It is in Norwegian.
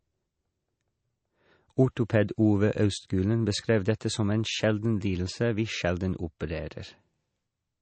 Ortoped Ove Austgulen beskrev dette som en "sjelden lidelse vi sjelden opererer".